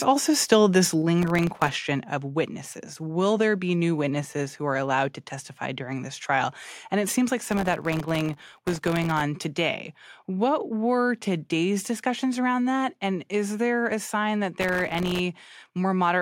also still this lingering question of witnesses. Will there be new witnesses who are allowed to testify during this trial? And it seems like some of that wrangling was going on today. What were today's discussions around that? And is there a sign that there are any more moderate